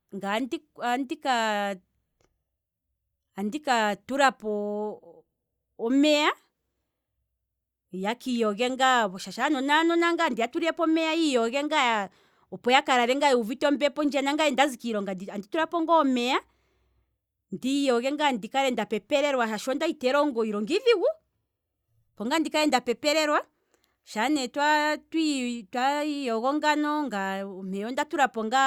ngaye andi andi andi katulapo omeya ya kiiyoge ngaa shaashi anona anona ngaa, ya kiiyoge ngaa yuvepo ombepo ndjiya, nangaye ngu ndazi kiilonga andi kiiyoga, andi tulapo ngaa omeya ndiki yooge ndikale nda pepelelwa, iilonga iidhigu, sha ne twa- twa- twiiyogo ngano, mpeya onda tulapo ngaa